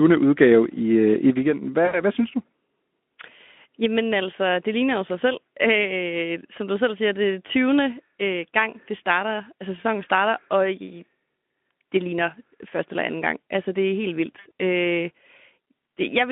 udgave i, øh, i weekenden. Hvad, hvad synes du? Jamen altså, det ligner jo sig selv. Øh, som du selv siger, det er 20. Øh, gang, det starter, altså sæsonen starter, og i, det ligner første eller anden gang. Altså, det er helt vildt. Øh, det, jeg vil